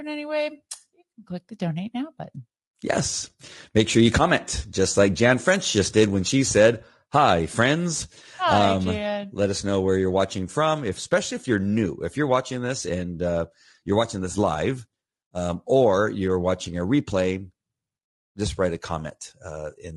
in any way, you can click the donate now button. Yes. Make sure you comment, just like Jan French just did when she said, Hi, friends. Hi, um, Let us know where you're watching from, if, especially if you're new. If you're watching this and uh, you're watching this live, um, or you're watching a replay, just write a comment uh,